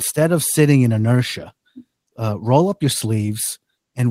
instead of sitting in inertia, uh, roll up your sleeves and